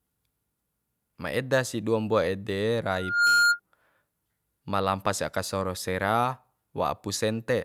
ma eda si dua mbua ede rai pu ma lampa si aka soro sera wa'a pu sente